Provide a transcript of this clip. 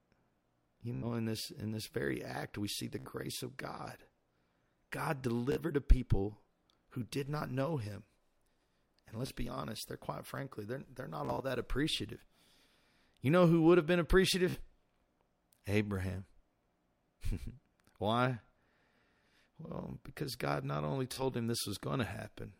you know in this in this very act we see the grace of God. God delivered a people who did not know him. And let's be honest, they're quite frankly, they're, they're not all that appreciative. You know who would have been appreciative? Abraham. Why? Well, because God not only told him this was going to happen,